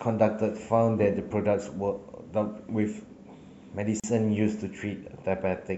conducted found that the products were with medicine used to treat diabetics